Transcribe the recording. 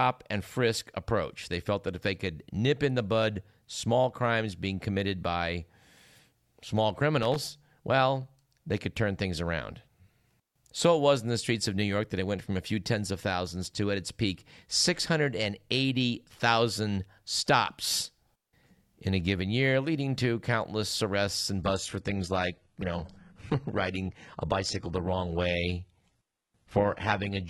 and frisk approach. They felt that if they could nip in the bud small crimes being committed by small criminals, well, they could turn things around. So it was in the streets of New York that it went from a few tens of thousands to, at its peak, 680,000 stops in a given year, leading to countless arrests and busts for things like, you know, riding a bicycle the wrong way, for having a